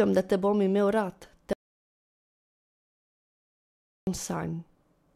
da te bom imel rad, poln sanj.